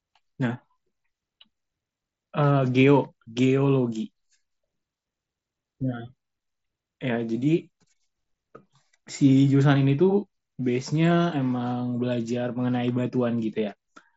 Nah, eh, geo geologi. Nah, ya jadi si jurusan ini tuh base-nya emang belajar mengenai batuan gitu ya.